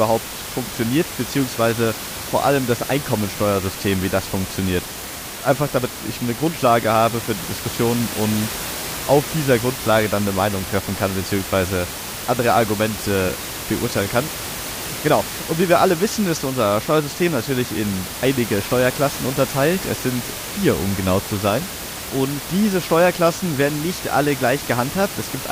überhaupt funktioniert, beziehungsweise vor allem das Einkommensteuersystem, wie das funktioniert. Einfach damit ich eine Grundlage habe für die Diskussion und auf dieser Grundlage dann eine Meinung treffen kann, beziehungsweise andere Argumente beurteilen kann. Genau. Und wie wir alle wissen, ist unser Steuersystem natürlich in einige Steuerklassen unterteilt. Es sind vier, um genau zu sein. Und diese Steuerklassen werden nicht alle gleich gehandhabt. Es gibt